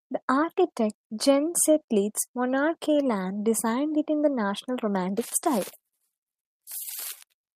The architect, Jens Zetlitz Monrad Kielland, designed it in the National Romantic style.